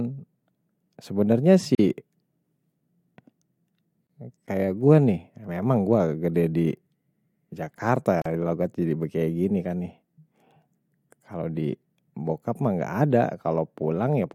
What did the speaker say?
Sebenarnya sih, kayak gue nih, ya memang gue gede di jakarta ya, kalau gue jadi begini kan nih. Kalau di bokap mah nggak ada, kalau pulang, ya